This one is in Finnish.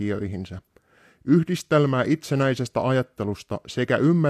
alkutekijöihinsä. Yhdistelmää itsenäisestä ajattelusta sekä ymmärrystä